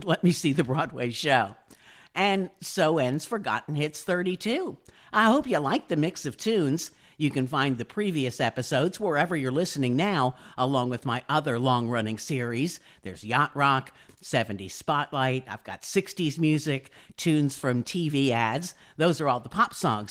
let me see the Broadway show. And so ends Forgotten Hits 32. I hope you like the mix of tunes. You can find the previous episodes wherever you're listening now, along with my other long running series. There's Yacht Rock, 70s Spotlight, I've got 60s music, tunes from TV ads. Those are all the pop songs